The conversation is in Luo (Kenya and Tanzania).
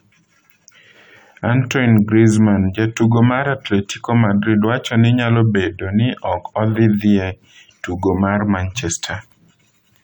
Antoine Griezmann: Jatugo mar atletico madrid wacho ni nyalo bedo ni ok odhi dhi e tugo mar Manchester